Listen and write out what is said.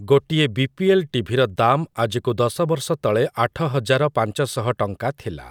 ଗୋଟିଏ ବି.ପି.ଏଲ୍‌. ଟିଭିର ଦାମ୍ ଆଜିକୁ ଦଶ ବର୍ଷ ତଳେ ଆଠ ହଜାର ପାଞ୍ଚଶହ ଟଙ୍କା ଥିଲା ।